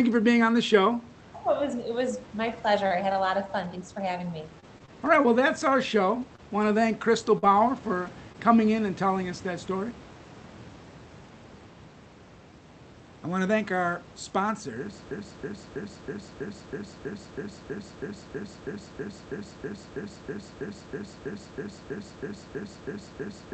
you for being on the show. Oh, it was it was my pleasure. I had a lot of fun. Thanks for having me. All right, well that's our show. I want to thank Crystal Bauer for coming in and telling us that story. I want to thank our sponsors,